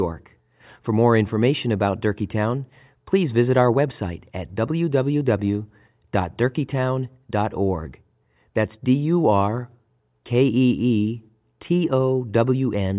York. For more information about Durkeetown, please visit our website at www.durkeetown.org. That's D U R K E E T O W N